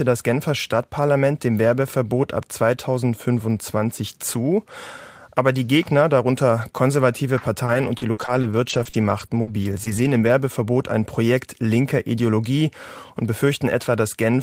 das Genfer Stadtparlament dem Werbeverbot ab 2025 zu. Aber die Gegner, darunter konservative Parteien und die lokale Wirtschaft, die machten mobil. Sie sehen im Werbeverbot ein Projekt linker Ideologie und befürchten etwa, dass Genf